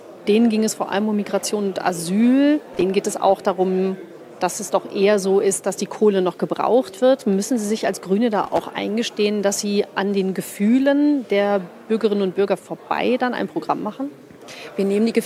denen ging es vor allem um Migration und Asyl. Denen geht es auch darum, dass es doch eher so ist, dass die Kohle noch gebraucht wird. Müssen Sie sich als Grüne da auch eingestehen, dass Sie an den Gefühlen der Bürgerinnen und Bürger vorbei dann ein Programm machen? Wir nehmen die